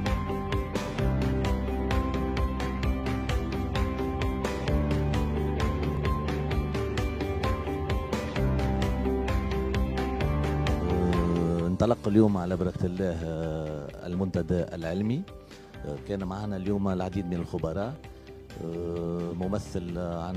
انطلق اليوم على بركة الله آه، المنتدى العلمي آه، كان معنا اليوم العديد من الخبراء آه، ممثل عن